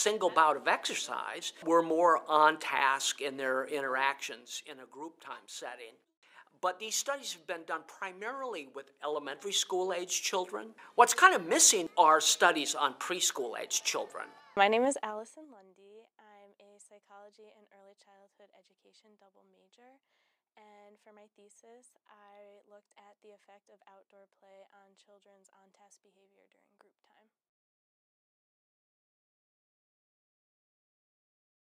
single bout of exercise were more on task in their interactions in a group time setting. But these studies have been done primarily with elementary school age children. What's kind of missing are studies on preschool age children. My name is Allison Lundy. I'm a psychology and early childhood education double major, and for my thesis, I looked at the effect of outdoor play on children's on task behavior during group time.